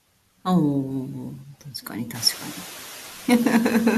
あ、おーおーおー確かに確かに。